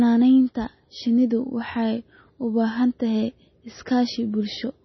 Xannaanada shinnidu waxay u baahan tahay iskaashi bulsho.